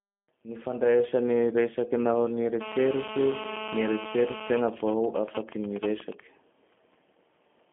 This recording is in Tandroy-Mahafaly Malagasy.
Ny fandraisany resaky nao ny eritseritsy. Mieretseritsy tegna vao afaky miresaky.